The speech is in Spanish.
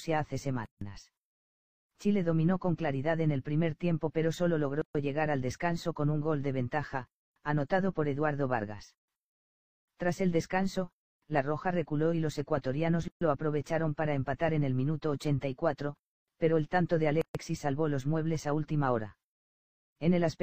Rusia hace semanas. Chile dominó con claridad en el primer tiempo pero solo logró llegar al descanso con un gol de ventaja, anotado por Eduardo Vargas. Tras el descanso, La Roja reculó y los ecuatorianos lo aprovecharon para empatar en el minuto 84, pero el tanto de Alexis salvó los muebles a última hora. En el